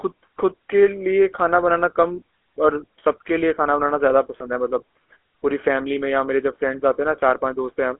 खुद खुद के लिए खाना बनाना कम और सबके लिए खाना बनाना ज्यादा पसंद है मतलब पूरी फैमिली में या मेरे जब फ्रेंड्स आते हैं ना चार पांच दोस्त हैं हम